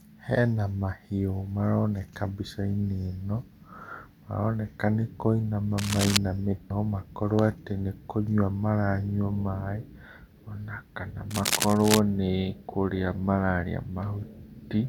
Hena mahiũ maroneka mbica-inĩ ĩno, maroneka nĩ kũinama mainamĩte no makorwo atĩ nĩ kũnyua maranyua maĩ, ona kana makorwo nĩ kũrĩa mararĩa mahuti,